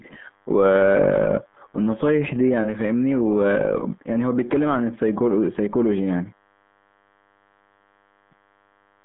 و... والنصايح دي يعني فاهمني ويعني هو بيتكلم عن السيكولو... السيكولوجي يعني